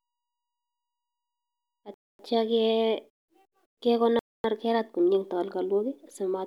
akerat komye en talkalwok